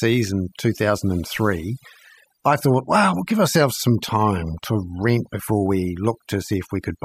overseas in 2003, I thought, wow, we'll give ourselves some time to rent before we look to see if we could